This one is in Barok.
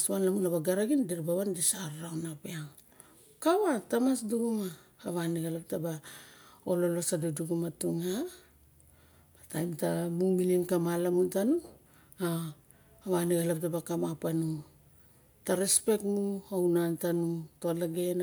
wan lamun a waga raxin dirawan disa raun opmiang kawa tamas duxuma wawne xalap taba ololos a duduxuma tanung. Ta respek mu a unan tanung ta ologen a